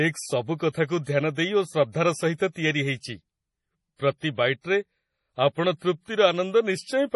cake ସବୁ କଥାକୁ ଧ୍ୟାନ ଦେଇ ଓ ଶ୍ରଦ୍ଧାର ସହିତ ତିଆରି ହେଇଛି, ପ୍ରତି ବାଇଟ୍‌ରେ ଆପଣ ତୃପ୍ତିର ଆନନ୍ଦ ନିଶ୍ଚୟ